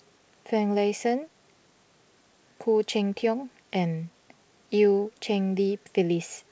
Finlayson Khoo Cheng Tiong and Eu Cheng Li Phyllis